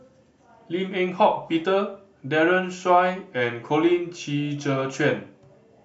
Lim Eng Hock Peter Daren Shiau and Colin Qi Zhe Quan